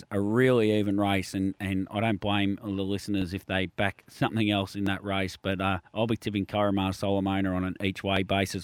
a really even race. And, and I don't blame the listeners if they back something else in that race. But uh, I'll be tipping Karamar Solomona on an each way basis